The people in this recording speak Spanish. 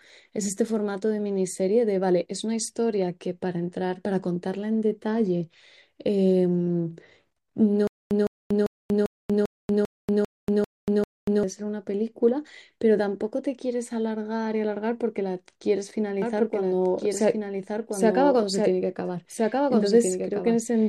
es este formato de miniserie de, vale, es una historia que para entrar, para contarla en detalle. em, no puede ser una película, pero tampoco te quieres alargar y alargar porque la quieres finalizar cuando se, se acaba cuando se tiene que acabar. Entonces, creo que en ese